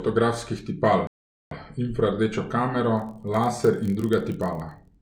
fotografskih tipal, infrardečo kamero, laser in druga tipala.